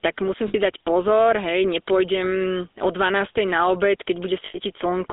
tak musím si dať pozor, hej, nepôjdem o 12. na obed, keď bude svietiť slnko,